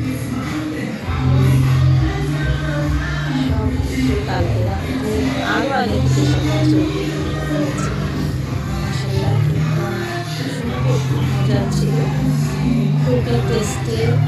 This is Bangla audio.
কালকে রাখতে আরও আগে থেকে সব কিছু মশাল্লা কেকটা সুন্দর মজার ছিল খুবই টেস্টি